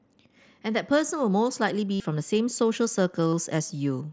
and that person will most likely be from the same social circles as you